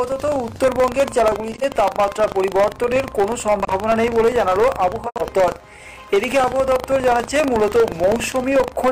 আপাতত উত্তরবঙ্গের জেলাগুলিতে তাপমাত্রা পরিবর্তনের কোনো সম্ভাবনা নেই বলে জানালো আবহাওয়া দপ্তর এদিকে আবহাওয়া দপ্তর জানাচ্ছে মূলত মৌসুমি অক্ষরেখা